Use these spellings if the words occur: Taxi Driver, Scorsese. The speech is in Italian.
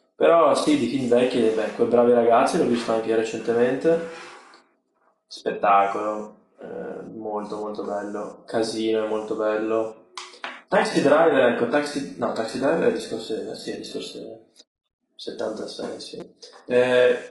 Però sì, di film vecchi, beh, quei bravi ragazzi l'ho visto anche recentemente. Spettacolo, eh, molto molto bello. Casino è molto bello. Taxi Driver, ecco, Taxi... No, Taxi Driver è di Scorsese, sì, è di Scorsese. 76, sì. Eh,